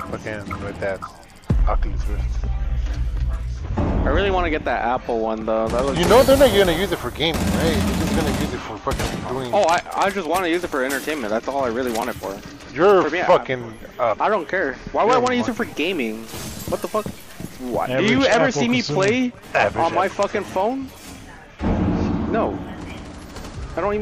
Fucking with that Oculus Rift. I really want to get that Apple one though. you know they're not gonna use it for gaming, right? They're just gonna use it for fucking doing. Oh, I, I just want to use it for entertainment. That's all I really want it for. You're for me, fucking. I, uh, I don't care. Why would I want to use it for gaming? What the fuck? Do you ever Apple see me consumer. play Average on my Apple. fucking phone? No. I don't even